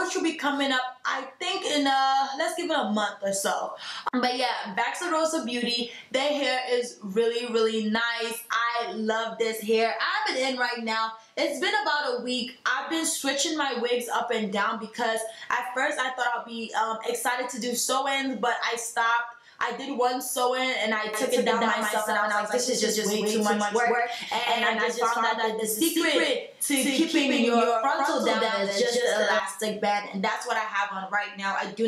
which will be coming up I think in a uh, let's give it a month or so but yeah Baxter Rosa Beauty their hair is really really nice I love this hair i have it in right now it's been about a week I've been switching my wigs up and down because at first I thought I'd be um, excited to do sew-ins but I stopped I did one sew-in and I took it down myself and I was like, this is just way too much work. And I just found out that the secret to keeping your frontal down as just the elastic band and that's what I have on right now. I do